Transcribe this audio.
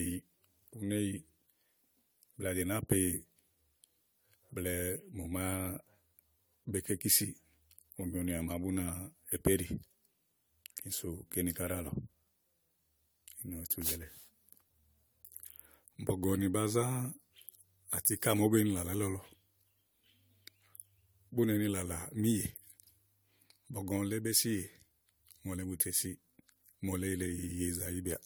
yìi, ú né yi, blɛ̀ɛ à dò nàáa po ìyè blɛ̀ɛ mò màa bèé ke ikísì ù nyonìà màa bú náa èpéɖì kíni sú kíni ká ɖáàlɔ ìnɔ ìtu zèele. Bɔ̀gɔ̀nì ba zà atiká màa ówó bèé ni làlà ílɔ lɔ, bú neni làlà míìnyè, bɔ̀gɔ̀nì le be si ìyè, mòole bù tèsiì, mòole ile ìyè zàyibìàà.